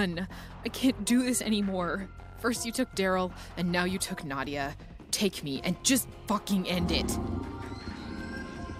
done. I can't do this anymore. First you took Daryl, and now you took Nadia. Take me and just fucking end it.